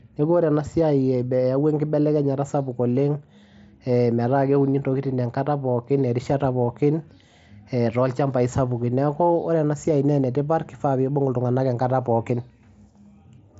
neeku ore ena siai eyaua enkibelekenyata sapuk oleng' ee metaa keuni ntokitin enkata pookin erishata pookin ee tolchambai sapukin, neeku ore ena siai naa enetipata kifaa pi ibung' iltung'anak enkata pookin.